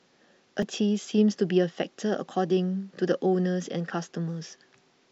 accessibility seems to be a factor according to the owners and customers